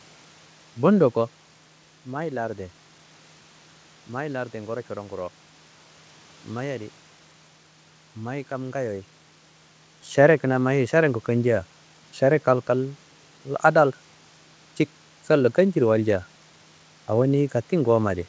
Bundo ko mayi larduye, mayi larduye ngoro coron koro, mayiyadi mayi kam ngayoye šara kuna mayiye šarangu kancia, šara kalkal adal cikkallo kancirowalcia awo niyi katin gommadi